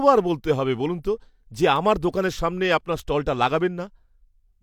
বলতে হবে বলুন তো যে আমার দোকানের সামনে আপনার স্টলটা লাগাবেন না!